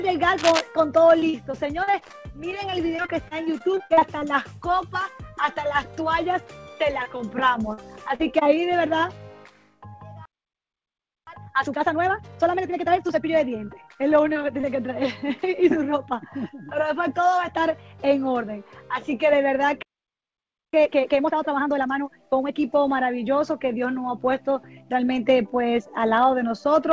llegar con, con todo listo, señores, miren el video que está en YouTube que hasta las copas, hasta las toallas te la compramos. Así que ahí de verdad a su casa nueva, solamente tiene que traer su cepillo de dientes. Es lo único que tiene que traer. y su ropa. Pero después todo va a estar en orden. Así que de verdad que, hemos estado trabajando de la mano con un equipo maravilloso que Dios nos ha puesto realmente pues al lado de nosotros.